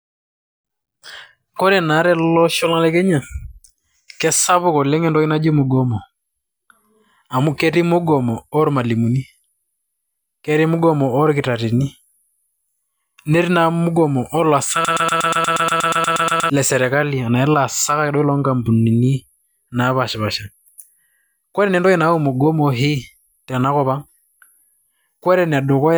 Ore naa tele osho lang' le Kenya kesapuk naa netoki naji mgomo amu ketii mgomo ormalimuni, ketii mgomo orkitarrini, netii naa mgomo oolaasak lesirkali ashu ilaasak akeduo lonkampunini naapaashipaasha. Ore naa entoki nayau mgomo oshi tenakop ang' , ore enedukuya